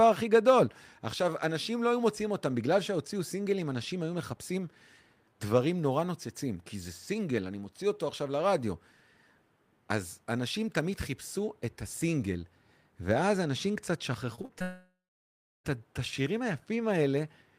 הכי גדול. עכשיו, אנשים לא היו מוצאים אותם, בגלל שהוציאו סינגלים, אנשים היו מחפשים דברים נורא נוצצים, כי זה סינגל, אני מוציא אותו עכשיו לרדיו. אז אנשים תמיד חיפשו את הסינגל, ואז אנשים קצת שכחו את, ה... את השירים היפים האלה,